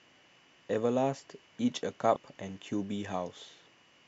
Everlast Each a cup and Q B House